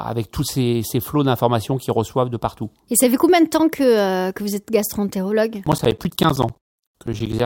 avec tous ces, flots d'informations qu'ils reçoivent de partout. Et ça fait combien de temps que, euh, vous êtes gastroentérologue Moi, ça fait plus de 15 ans que j'exerce